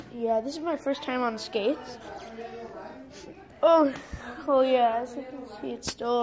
yeah, this is my first time on skates. Oh, oh yeah, as you can see, it's still